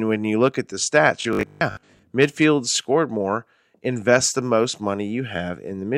when you look at the stats, you're like, yeah, midfield scored more. Invest the most money you have in the